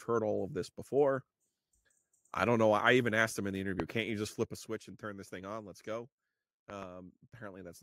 heard all of this before. I don't know. I even asked him in the interview, can't you just flip a switch and turn this thing on? Let's go. Um, apparently, that's